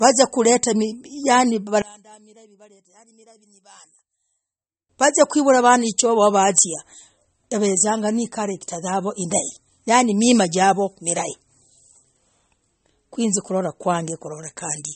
vazia kuletah yani milavii yani milavi yenyekena yani wakuzia kuvullah vaanah veezagah ne karektah yawoo indaii yani mimaah javoo milaii kwihinz kukorah kwang mimaah javoo nimilai kwihinz kukorah kwang kuloreka ndii